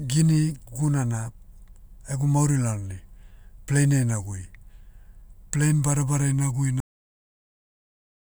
gini gunana, egu mauri lalnai, plane ai nagui. Plane bada badai nagui nala